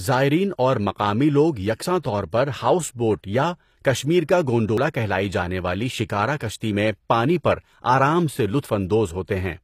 زائرین اور مقامی لوگ یکساں طور پر ہاؤس بوٹ یا 'کشمیر کا گونڈولا' کہلائی جانے والی شکارا کشتی میں پانی پر آرام سے لطف اندوز ہوتے ہیں۔